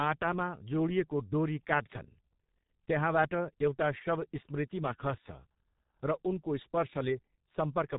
माटामा जोडिएको डोरी काट्छन्, त्यहाँबाट एउटा शव स्मृतिमा खस्छ, र उनको स्पर्शले सम्पर्क